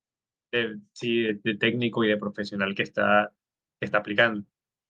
de- sí, de, de técnico y de profesional que está, que está aplicando.